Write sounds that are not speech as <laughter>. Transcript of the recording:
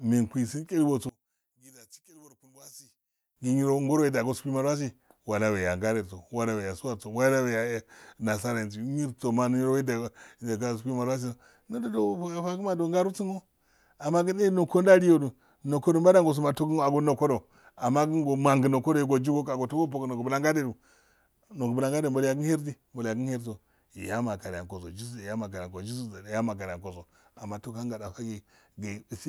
Emnkun isintshelogoso gidasi worokundo ilwasi nyiro ngoro edagosko ma ilwasi wala weyan gunres wala weya sowose wala weya nasarar <unintelligible> ndodo fasima ngwarusinwo noko nda liyodu nokodo mbalongo mate ogdikin agol kodo amma kin nokodo amma kin e nokodeyo ndu waliyo du nokodo o agol nokodo amma kin oman gi nokodoyo ajigo a ote obigo noyi blangade do nogiblangade do bonyakin her di bolyakin her so hau makariyankoso jiso e han make ri enkoso amma toh han gadafaso